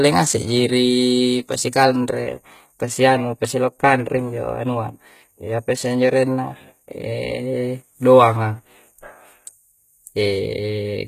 ngase' ji ri pasikanre, ni pasianu pasilau kanre njo anua, apayyasse injo arenna? doanga.